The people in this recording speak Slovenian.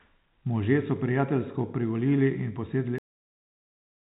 Možje so prijateljsko privolili in posedli